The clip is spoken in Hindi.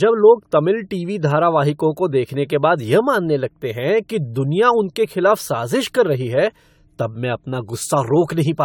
जब लोग तमिल टीवी धारावाहिकों को देखने के बाद यह मानने लगते हैं कि दुनिया उनके खिलाफ़ साज़िश कर रही है तब मैं अपना गुस्सा रोक नहीं